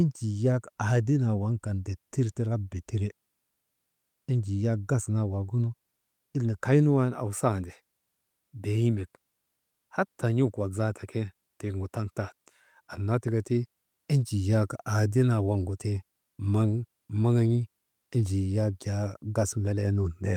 enjii yak aadi naa waŋ kan dittir ti raba tire, enjii yak gas naa waagu nu ile kaynu wan awsandi behimek hatan n̰uk wak zaata ke tiŋgu taŋtan annaa tika ti enjii yak aade naa waŋgu ti maŋ maŋan̰I enjii yak jaa gas melee nun ner.